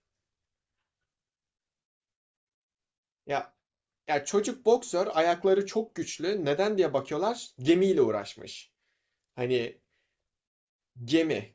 Ya ya çocuk boksör ayakları çok güçlü. Neden diye bakıyorlar gemiyle uğraşmış. Hani Gemi.